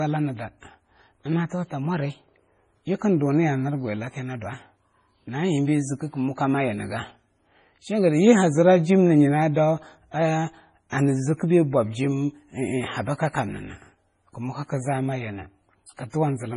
na-na tuwa ta mwari yikn dunya'a nar gwilake ndwa na'a eingbei gnazkbkka mukamayinga, shen'a gedi yi hanzik ba bwabjim ha bakkamna kmukka kzamayina ktuwan